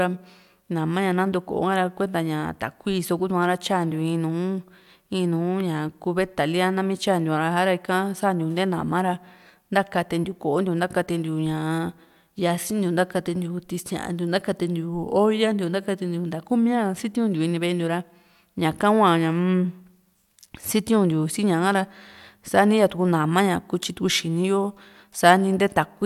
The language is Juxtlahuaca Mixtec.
nama ña nantom ko´o ha´ra kuenta ña takui só kútuku´ara tyantiu in nùù in nùù ña kubetali a nami tyantiu ñara ha´ra ika santiu nté nama ra ntakatentiu ko´o ntiou ntakatentiu ñaa yasintiu ntakatentiu tísiantiu ntakatentiu olla ntiu nakatentiu ntá kúmiaa sitiuntiu ini ve´e ntiu ra ñaka hua ña-m sitiuntiu sí´ñaka ra sani yaa tuu nama kutyi tuku xini yo sani nté takui